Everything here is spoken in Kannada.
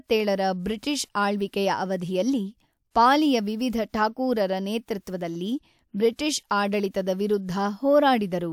ಬ್ರಿಟಿಷ್‌ ಆಳ್ವಿಕೆಯ ಅವಧಿಯಲ್ಲಿ, ಪಾಲಿಯ ವಿವಿಧ ಠಾಕೂರರ ನೇತೃತ್ವದಲ್ಲಿ ಬ್ರಿಟಿಷ್ ಆಡಳಿತದ ವಿರುದ್ಧ ಹೋರಾಡಿದರು.